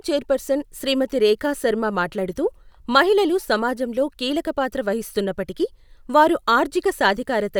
chairperson Shrimati Rekha Sharma మాట్లాడుతూ, మహిళలు సమాజంలో కీలకపాత్ర వహిస్తున్నప్పటికీ, వారు ఆర్ఙిక సాధికారతలో